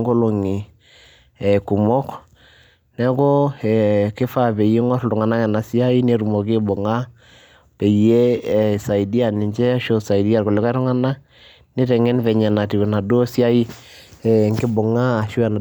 nkolung'i kumok. neeku kifaa pee ing'or iltung'anak ena siai netumoki aibung'a peyie eisaidia ninche ashu isaidia irkulie tung'anak, niteng'en v venye natiu enaduoo siai enkibung'a ashu enaduoo